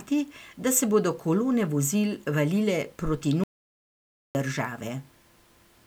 da se bodo kolone vozil valile proti države.